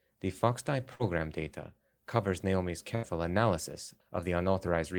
The Fox program data covers Naomi's careful analysis of the unauthorized